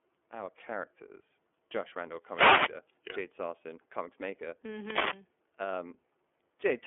our characters, Josh Randall, comics reader, yeah. Jade Sarson, comics maker. Mm-hmm. Um, Jade,